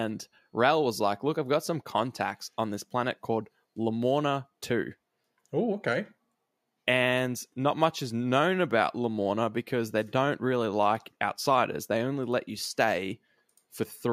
And Rel was like, "Look, I've got some contacts on this planet called Lamorna Two. Oh, okay. And not much is known about Lamorna because they don't really like outsiders. They only let you stay for